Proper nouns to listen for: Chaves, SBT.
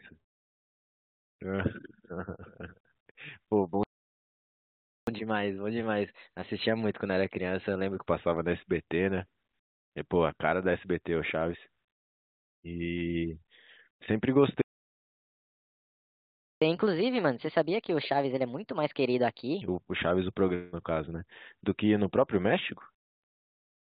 Ah, Pô, bom demais, bom demais. Assistia muito quando era criança. Eu lembro que passava na SBT, né? E, pô, a cara da SBT, o Chaves. E sempre gostei. Inclusive, mano, você sabia que o Chaves ele é muito mais querido aqui, o, o Chaves, o programa no caso, né? Do que no próprio México?